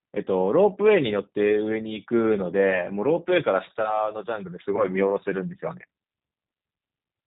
う、えっと、ロープウェイに乗って上に行くので、もうロープウェイから下のジャングルすごい見下ろせるんですよね。